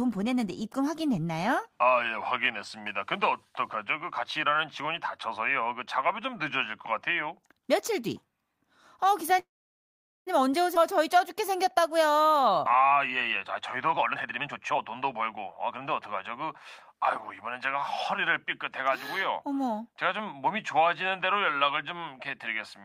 돈 보냈는데 입금 확인됐나요? 아, 예, 확인했습니다. 근데 어떡하죠? 그 같이 일하는 직원이 다쳐서요. 그 작업이 좀 늦어질 것 같아요. 며칠 뒤. 어, 기사님 언제 오세요? 저희 쪄죽게 생겼다고요. 아, 예, 예. 자, 저희도 그 얼른 해드리면 좋죠. 돈도 벌고. 아, 그런데 어떡하죠? 그 아이고 이번엔 제가 허리를 삐끗해가지고요. 어머. 제가 좀 몸이 좋아지는 대로 연락을 좀해 드리겠습니다.